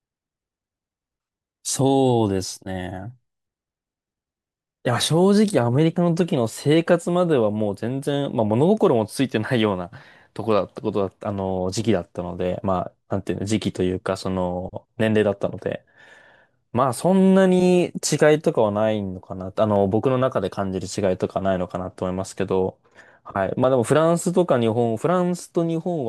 そうですね。いや、正直アメリカの時の生活まではもう全然、まあ物心もついてないような とこだったことだった、あの、時期だったので、まあ、なんていうの、時期というか、その、年齢だったので、まあそんなに違いとかはないのかな、あの、僕の中で感じる違いとかないのかなと思いますけど、はい。まあでもフランスとか日本、フランスと日本